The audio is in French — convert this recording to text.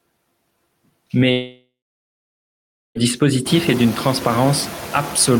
Mais, dispositif est d’une transparence absolue.